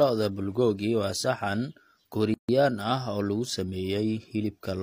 lo'da bulgogi waa saxan Kuuriyaan ah oo lagu sameeyay hilibka